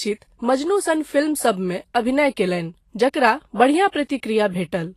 मजनू सन फिल्मसभमे अभिनय कयलनि जकरा बढ़िया प्रतिक्रिया भेटल।